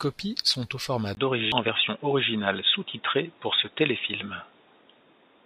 copies sont au format d'origine en version originale sous-titrée pour ce téléfilm.